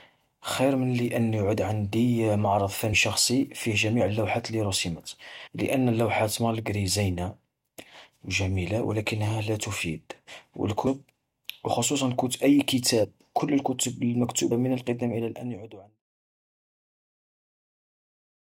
خير ملي أنو يعود عدي معرض فني شخصي فيه جميع اللوحات التي رسمت. لأن اللوحات مالقري زينة و جميلة، ولكنها لا تفيد والكتب، وخصوصا الكت-أي كتاب، كل الكتب المكتوبة من القدم إلى الآن يعودو عندك. فهذي مثابة